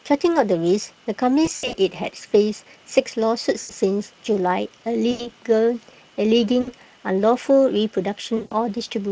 charting out the risks the company said IT had faced six lawsuits since July allege alleging unlawful reproduction or distribution